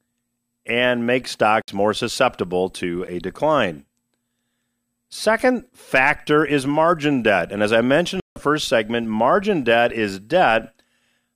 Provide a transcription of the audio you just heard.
and make stocks more susceptible to a decline. Second factor is margin debt. And as I mentioned first segment, margin debt is debt